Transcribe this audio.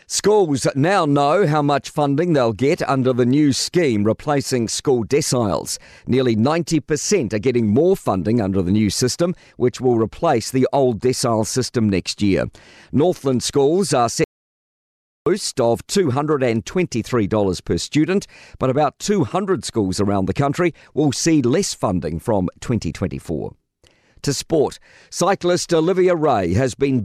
Schools now know how much funding they'll get under the new scheme replacing school deciles. Nearly 90% are getting more funding under the new system, which will replace the old decile system next year. Northland schools are set boost of $223 per student, but about 200 schools around the country will see less funding from 2024 to sport. Cyclist Olivia Ray has been